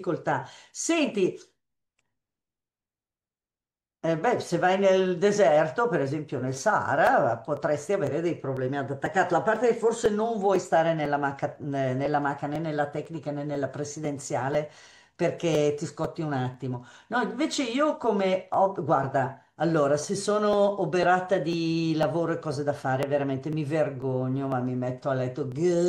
difficoltà. Senti, eh beh, se vai nel deserto, per esempio nel Sahara, potresti avere dei problemi ad attaccarla. A parte che forse non vuoi stare nella macca, né- nella macca né nella tecnica né nella presidenziale perché ti scotti un attimo. No, invece io come... ho- guarda, allora, se sono oberata di lavoro e cose da fare, veramente mi vergogno, ma mi metto a letto grrr,